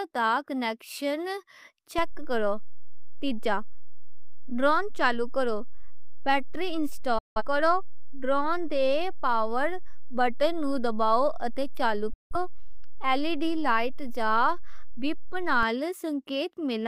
دا connection check کرو۔ آن تے power button دباؤ تے ڈرون چالو ایل ای ڈی لائٹ توں سگنل ملے توں پتا